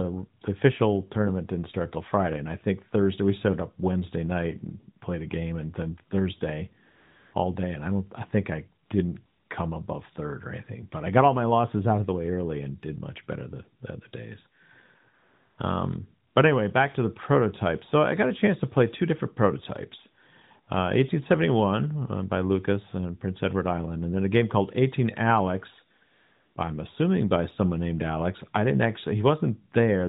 the, the official tournament didn't start till Friday, and I think Thursday we showed up Wednesday night and played a game, and then Thursday all day. And I don't, I think I didn't come above third or anything, but I got all my losses out of the way early and did much better the, the other days. Um, but anyway, back to the prototype. So I got a chance to play two different prototypes. Uh, 1871 uh, by Lucas and Prince Edward Island, and then a game called 18 Alex I'm assuming by someone named Alex. I didn't actually, he wasn't there.